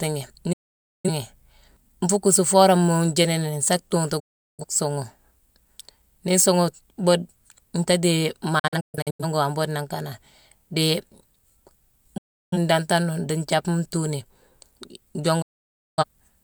ghi. Nii ghi, nfuu kuusu foo worama njiini nini, nsa tuuntu suugho. Nii nsuugho, buude, ntaa déye maa nangh kanane jongu an buudena nangh kanane dii ndantane nune dii nthiaabe ntuu ni, jongu